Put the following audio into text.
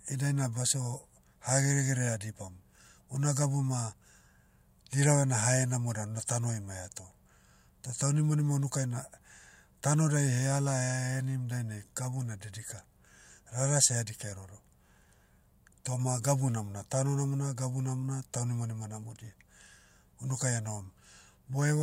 idai na baso, hageregerea dibam. Una gabu ma, diravena hahenamo dan na tanoai ma ehato. Toh taunimanima unukai na, tano dae heala hehenim dainai gabu na dedika. Rara seh eha dikaia rohoroho. Toma gabu namona. Tano namona gabu namona taunimanima namodia, unukai enohom. Bo